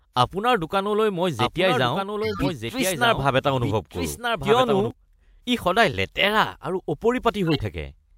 আপোনাৰ দোকানলৈ মই যেতিয়াই যাওঁ বিতৃষ্ণাৰ ভাব এটা অনুভৱ কৰোঁ কিয়নো ই সদায় লেতেৰা আৰু অপৰিপাটি হৈ থাকে।